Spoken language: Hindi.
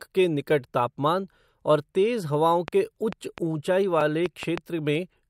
के निकट तापमान और तेज हवाओं के उच्च ऊंचाई वाले क्षेत्र में